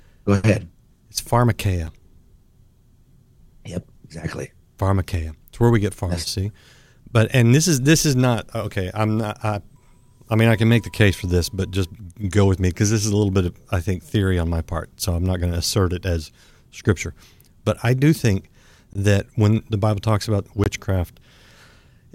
Go ahead. It's pharmakeia. Yep, exactly. Pharmakeia. It's where we get pharmacy. Yes. But and this is this is not okay. I'm not. I I mean, I can make the case for this, but just go with me because this is a little bit of, I think, theory on my part. So I'm not going to assert it as scripture. But I do think that when the Bible talks about witchcraft,